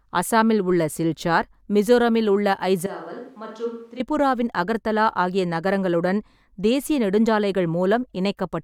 அசாமில் உள்ள சில்சார், மிசோரமில் உள்ள அய்சாவல் மற்றும் திரிபுராவின் அகர்தலா ஆகிய நகரங்களுடன் தேசிய நெடுஞ்சாலைகள் மூலம் இணைக்கப்பட்டுள்ளது.